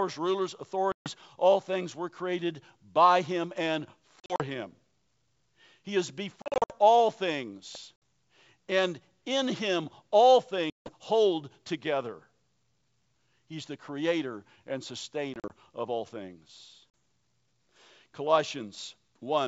rulers authorities all things were created by him and for him he is before all things, and in him all things hold together. He's the creator and sustainer of all things. Colossians 1